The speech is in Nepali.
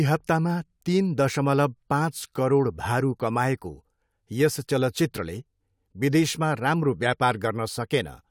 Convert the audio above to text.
हप्तामा तिन दशमलव पाँच करोड भारु कमाएको यस चलचित्रले विदेशमा राम्रो व्यापार गर्न सकेन